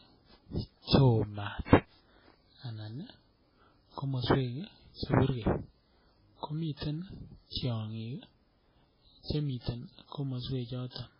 che oo maat anan komaswek che purgei. Ko miten tiang'ik che miten komaswechoton